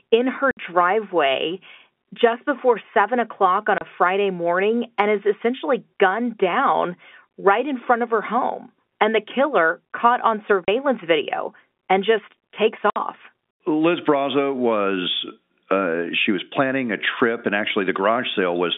in her driveway just before seven o'clock on a Friday morning and is essentially gunned down right in front of her home. And the killer, caught on surveillance video, and just takes off. Liz Barraza was uh, she was planning a trip, and actually, the garage sale was